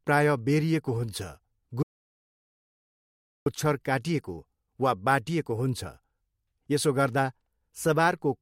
प्रायः बेह्रिएको हुन्छ, पुच्छर काटिएको वा बाटिएको हुन्छ, यसो गर्दा सवारको